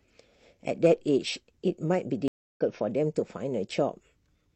at that age IT might be difficult for them to find A job